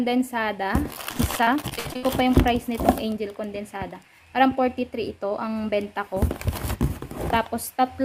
condensada isa. So, i-check ko pa yung price nitong Angel Condensada. Parang 43 ito ang benta ko. Tapos, tatlong